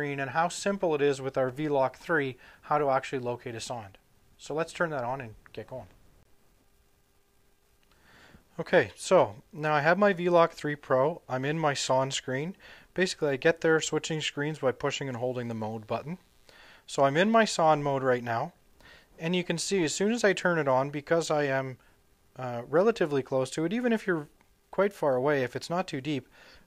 and how simple it is with our VLOC 3 how to actually locate a sonde. So let's turn that on and get going. Okay, so now I have my VLOC 3 Pro. I'm in my sonde screen. Basically, I get there switching screens by pushing and holding the mode button. So I'm in my sonde mode right now. And you can see as soon as I turn it on, because I am uh, relatively close to it, even if you're quite far away, if it's not too deep,